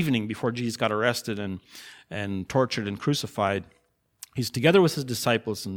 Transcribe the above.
evening before Jesus got arrested and, and tortured and crucified he's together with his disciples in